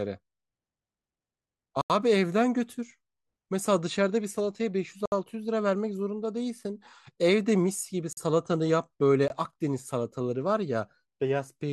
Abi evden götür. Mesela dışarıda bir salataya 500-600 lira vermek zorunda değilsin. Evde mis gibi salatanı yap böyle Akdeniz salataları var ya. Beyaz